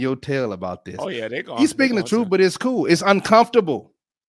your tail about this oh yeah they're going he's speaking the truth but it's cool it's uncomfortable